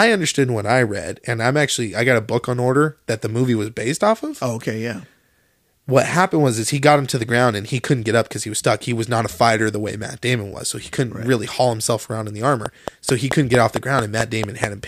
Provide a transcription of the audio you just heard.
understood and what I read, and I'm actually I got a book on order that the movie was based off of. Oh, okay, yeah. What happened was is he got him to the ground and he couldn't get up because he was stuck. He was not a fighter the way Matt Damon was, so he couldn't right. really haul himself around in the armor. So he couldn't get off the ground, and Matt Damon had him